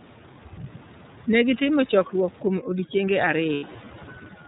Ne gitimo chokruok kuom odiechienge ariyo.